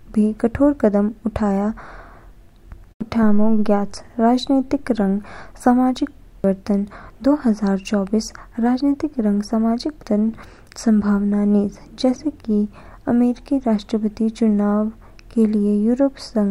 भी कठोर कदम उठ यामो ज्ञायाच। राजनीतिक रंग सामाजिक परिवर्तन दो हजार चौबीसऊ राजनीतिक रंग सामाजिक परिवर्तनोंऊ संभावना नीज, जैसे कि अमेरिकी राष्ट्रपतिऊ चुनाव ऐ यूरोपीय संघऊ